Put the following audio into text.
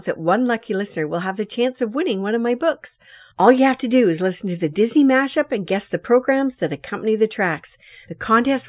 that one lucky listener will have the chance of winning one of my books. All you have to do is listen to the Disney mashup and guess the programs that accompany the tracks. The contest